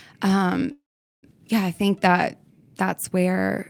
um, yeah, I think that that's where,